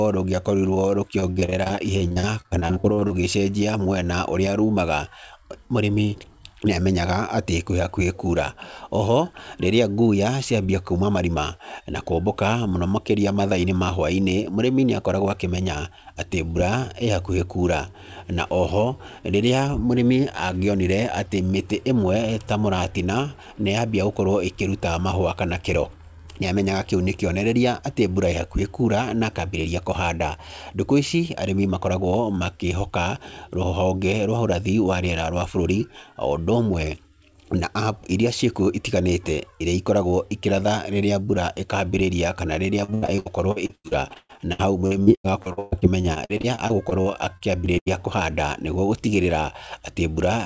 rũngĩakorirwo rũkiongerera ihenya kana rũkorwo rũgĩcenjia mwena ũrĩa rumaga, mũrĩmi nĩ amenya atĩ kwĩ hakuhĩ kuura. Oho rĩrĩa nguya ciambia kuuma marima, na kũũmbũka mũno makĩria matha-inĩ ma hwainĩ, mũrĩmi nĩ akoragwo akĩmenya atĩ mbura ĩhakuhĩ kuura, na oho rĩrĩa mũrĩmi angĩonire atĩ mĩtĩ ĩmwe ta mũratina ni yambia gũkorwo ĩkĩruta mahũa kana kĩro, nĩ amenyaga kĩu nĩ kĩonereria atĩ mbura ĩ hakuhĩ kuura na akambĩrĩria kũhanda. Ndukũ ici arĩmi makoragwo makĩhoka rũhonge rwa ũrathi wa rĩera rwa bũrũri, o ũndũ ũmwe na app iria ciĩkuo itiganĩte, irĩa ikoragwo ikĩratha rĩrĩa mbura ĩkambĩrĩria, kana rĩrĩa mbura ĩgũkorwo ĩkiura, na hau mũrĩmi agakorwo akĩmenya rĩrĩa agũkorwo akĩambĩrĩria kũhanda, nĩguo gũtigĩrĩra atĩ mbura